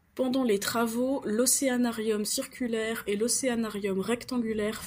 Pendant les travaux, l’Oceanarium circulaire et l’Oceanarium rectangulaire